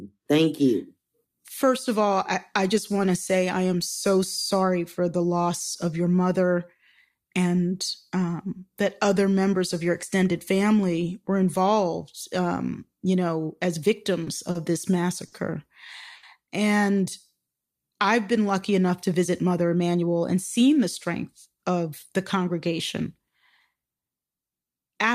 Thank you. First of all, I, I just want to say I am so sorry for the loss of your mother and um, that other members of your extended family were involved, um, you know, as victims of this massacre. And I've been lucky enough to visit Mother Emanuel and seen the strength of the congregation